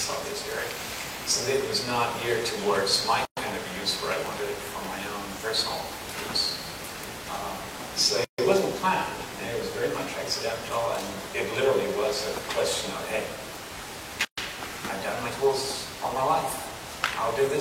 obviously, right? So it was not geared towards my kind of use where I wanted it for my own personal use. Um, so it wasn't planned. It was very much accidental, and it literally was a question of, hey, I've done my tools all my life. I'll do